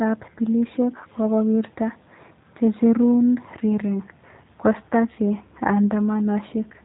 ap pilishek kokowirta checherun rireng, kosta che aadamnanashek